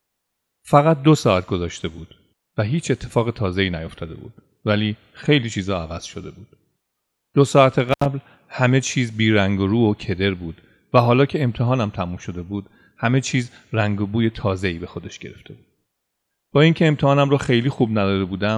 فقط دو ساعت گذاشته بود و هیچ اتفاق تازه‌ای نیفتاده بود ولی خیلی چیزا عوض شده بود. دو ساعت قبل همه چیز بیرنگ و رو و کدر بود و حالا که امتحانم تموم شده بود همه چیز رنگ و بوی تازه‌ای به خودش گرفته بود با اینکه امتحانم را خیلی خوب نداده بودم